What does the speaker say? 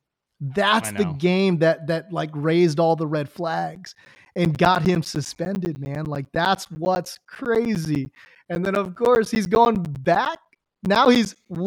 That's the game that that like raised all the red flags and got him suspended, man. Like that's what's crazy. And then of course he's going back. Now he's with